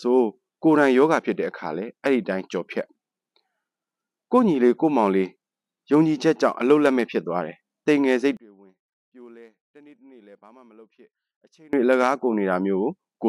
ဆိုကိုယ်တိုင်ယောဂဖြစ်တဲ့အခါလဲအဲ့ဒီတိုင်းကြော်ဖြတ်ကိုညီလေးကိုမောင်လေးယုံကြည်ချက်ကြောင့်အလုတ်လက်မဲ့ဖြစ်သွားတယ်တိမ်ငယ်စိတ်တွေဝင်ပြိုလဲတနေ့တနေ့လဲဘာမှမလုပ်ဖြစ်အချိန်တွေအလကားကုန်နေတာမျိုးကိုကိ